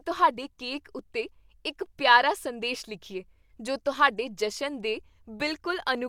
ਤੁਹਾਡੇ ਕੇਕ ਉੱਤੇ ਇੱਕ ਪਿਆਰਾ ਸੰਦੇਸ਼ ਲਿਖੀਏ, ਜੋ ਤੁਹਾਡੇ ਜਸ਼ਨ ਦੇ ਬਿਲਕੁਲ